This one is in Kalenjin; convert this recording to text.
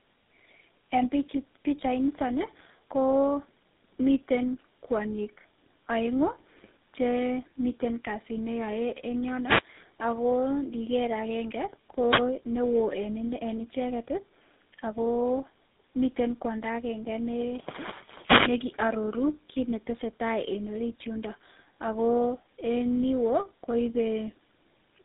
En bichait niton ko miten kwanyik aengu Chemiten kasit neyoe en yono ako ndiker agenge ki neon en tugul en icheket ako miten kwando agenge be aroru kit netesetai en orit yuton ako en Yun wo koibe